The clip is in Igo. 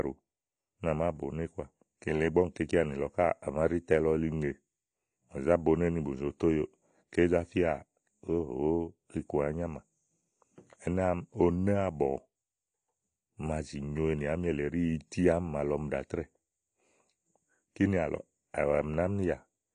áàɖo ùni à màa bòoné kɔà kele ígbɔ úni kè íkeanì lɔ káà à màá ɖe ítɛ lɔ yili ŋè à mà zá boné kɔà ni bù zo to óyòo ké zá fíà óòhòóó iku àá nyamà ɛnɛ́ àámi onéàbɔ̀ màa zì nyo ènì àámi èle ɖí ití àámi màa lɔ ɔmi ɖàa trɛ́ɛ̀. kínì àlɔ ɔmi nì ámìya,